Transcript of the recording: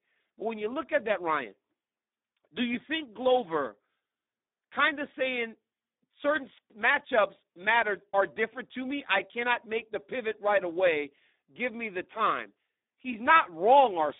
But when you look at that, Ryan, do you think Glover kind of saying certain matchups matter are different to me? I cannot make the pivot right away. Give me the time. He's not wrong,